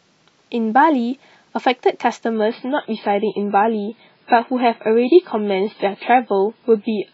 in Bali affected customers not residing in Bali but who have already commenced their travel will be